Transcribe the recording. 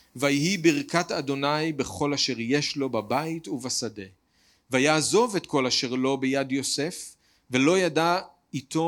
ויהי ברכת אדוני בכל אשר יש לו בבית ובשדה. ויעזוב את כל אשר לו ביד יוסף, ולא ידע איתו